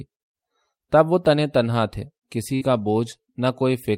تب وہ تنے تنہا تھے کسی کا بوجھ نہ کوئی فکر